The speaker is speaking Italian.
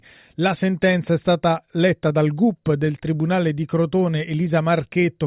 La sentenza è stata letta dal GUP del Tribunale di Crotone Elisa Marchetto